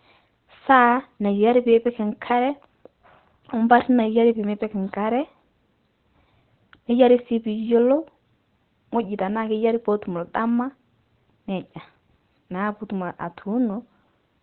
saa nayiare piipik nkare, ompari nayiare piimik nkare. Neiyiari sii piyolou ng'oji tanaa keyiare pootum ldama nejaa, naa piitum atuuno